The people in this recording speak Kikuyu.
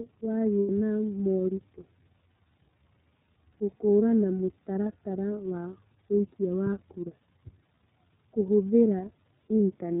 question